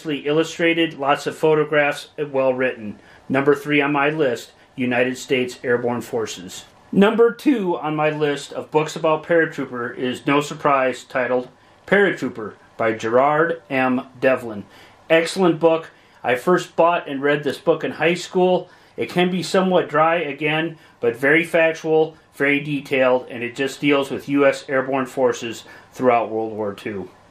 illustrated, lots of photographs, well written. Number three on my list United States Airborne Forces. Number two on my list of books about paratrooper is no surprise titled Paratrooper by Gerard M. Devlin. Excellent book. I first bought and read this book in high school. It can be somewhat dry again, but very factual, very detailed, and it just deals with U.S. airborne forces throughout World War II.